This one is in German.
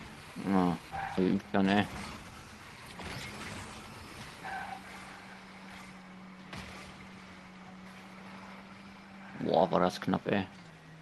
Oh. geübt werden, ey. Boah, das knapp, ey.